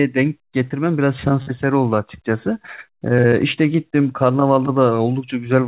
denk getirmem biraz şans eseri oldu açıkçası. E, işte gittim Karnaval'da da oldukça güzel